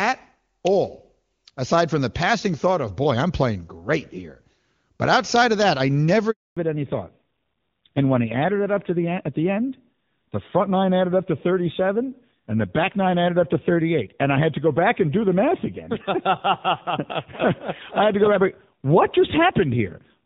at all. Aside from the passing thought of, boy, I'm playing great here. But outside of that, I never it any thought. And when he added it up to the at the end, the front nine added up to 37 and the back nine added up to 38. And I had to go back and do the math again. I had to go back. But what just happened here?